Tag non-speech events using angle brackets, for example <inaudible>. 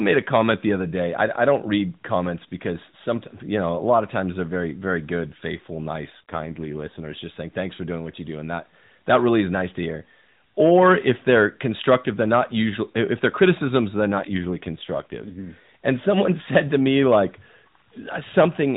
made a comment the other day. I, I don't read comments because sometimes, you know, a lot of times they're very, very good, faithful, nice, kindly listeners just saying, thanks for doing what you do. And that, that really is nice to hear. Or if they're constructive, they're not usually, if they're criticisms, they're not usually constructive. Mm-hmm. And someone <laughs> said to me, like, something